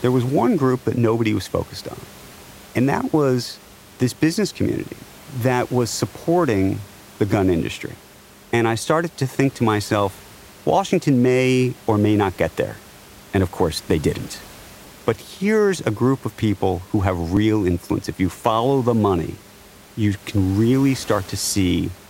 there was one group that nobody was focused on. And that was this business community that was supporting the gun industry. And I started to think to myself, Washington may or may not get there. And of course, they didn't. But here's a group of people who have real influence. If you follow the money, you can really start to see